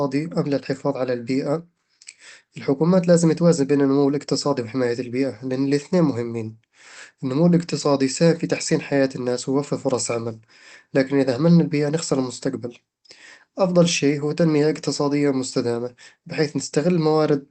أم للحفاظ على البيئة؟ الحكومات لازم توازن بين النمو الاقتصادي وحماية البيئة، لأن الاثنين مهمين النمو الاقتصادي يساهم في تحسين حياة الناس ويوفر فرص عمل، لكن إذا أهملنا البيئة، نخسر المستقبل أفضل شيء هو تنمية اقتصادية مستدامة، بحيث نستغل الموارد